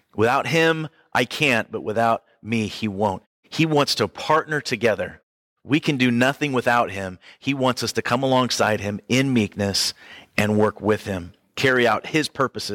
Without him, I can't, but without me, he won't. He wants to partner together. We can do nothing without him. He wants us to come alongside him in meekness and work with him, carry out his purposes